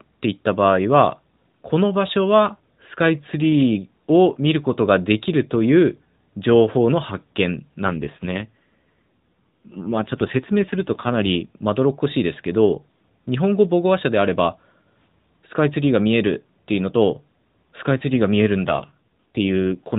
て言った場合はこの場所はスカイツリーを見ることができるという情報の発見なんですね。まあちょっと説明するとかなりまどろっこしいですけど日本語母語話者であればスカイツリーが見えるっていうのとスカイツリーが見えるんだっていうこ